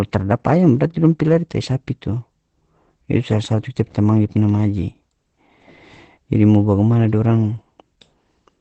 tardapa ayam berati dong pi lari di tai sapi tu itu sala satu ta pe tamang da pe nama aji jadi mo bagimana dorang